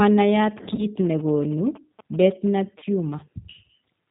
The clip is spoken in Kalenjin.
Manayat kiit negonu Bednar tumor